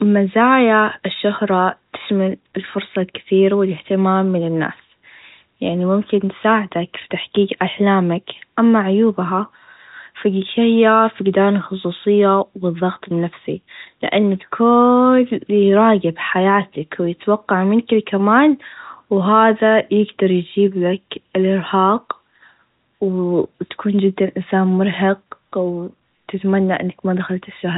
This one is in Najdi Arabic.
مزايا الشهر تشمل الفرصه الكثير و الإهتمام من الناس يعني ممكن تساعدك في تحقيق أحلامك أما عيوبها فهيا شئ يقف قدام الخصوصيه و الضغط النفسي لأن الكوووول يراقب حياتك ويتوقع منك الكمان و هاذا يقدر يچيبلك الإرهاق و تكون چدا إنسان مرهق و تتمنى إنك ما دخلت